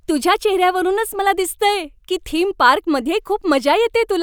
तुझ्या चेहऱ्यावरूनच मला दिसतंय की थीम पार्कमध्ये खूप मजा येतेय तुला.